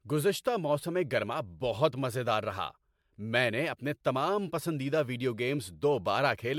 گزشتہ موسم گرما بہت مزے دار رہا۔ میں نے اپنے تمام پسندیدہ ویڈیو گیمز دوبارہ کھیلے۔